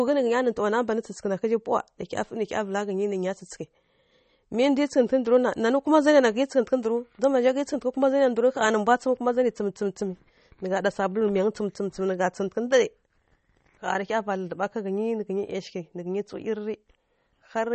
nǝ nya rǝ nǝ nto wana banǝ tsǝtsǝghǝ na ghǝzǝ pawa, nǝ hya fǝ nǝ vǝla ghǝnyi, nǝ nya tsǝtsǝghǝ. Mi ndwi tsǝghǝtǝghǝ ndǝrǝw na, nanǝ kuma zaniya na ƙhǝi tsǝghǝtǝghǝ ndǝrǝw, ndza mǝna zha ghǝ tsǝghǝtǝghǝ ndǝrǝw ƙha nǝ mbwa tsǝmǝ kuma zani tsǝm-tsǝm-tsǝmi, nǝ gha ɗa sabulu miyangǝ tsǝmǝ tsǝmǝ tsǝmǝ nǝ gha tsǝghǝtǝghǝ ndǝrǝi. Ƙha rǝ hya va dlǝdlǝɓa ká ghǝnyi, nǝ nyi ˈyasghighǝ, nǝ nyi tsǝw irǝrǝ, har rǝ